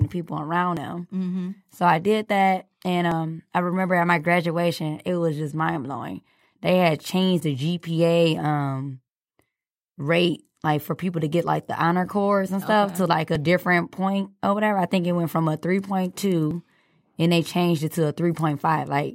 the people around them. Mm-hmm. So I did that. And um, I remember at my graduation, it was just mind blowing they had changed the GPA um rate like for people to get like the honor cords and stuff okay. to like a different point or whatever. I think it went from a three point two and they changed it to a three point five. Like